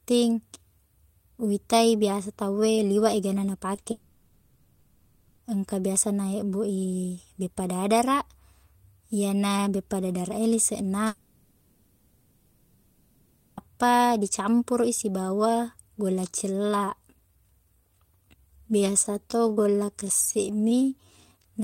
botting uwitai biasa tau e liweq egana na pake engka biasa naebbui beppa dadara iyena beppa dadara e liseqna nainappa dicampuruq i sibawa golla cella biasa to golla kessi mi